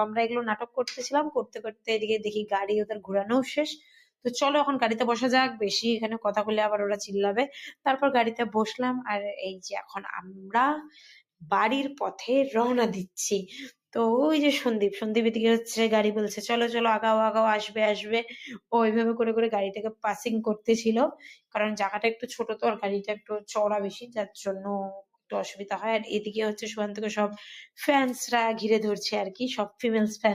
আমরা এগুলো নাটক করতেছিলাম করতে করতে এদিকে দেখি গাড়ি ওদের ঘোরানোও শেষ তো চলো এখন গাড়িতে বসা যাক বেশি এখানে কথা বলে আবার ওরা চিল্লাবে তারপর গাড়িতে বসলাম আর এই যে এখন আমরা বাড়ির পথে রওনা দিচ্ছি তো ওই যে সন্দীপ সন্দীপ এদিকে হচ্ছে গাড়ি বলছে চলো চলো আগাও আগাও আসবে আসবে ও ওইভাবে করে করে গাড়িটাকে পাসিং করতেছিল কারণ জায়গাটা একটু ছোট তো আর গাড়িটা একটু চড়া বেশি যার জন্য একটু অসুবিধা হয় আর এদিকে হচ্ছে থেকে সব ফ্যান্সরা ঘিরে ধরছে আর কি সব ফিমেলস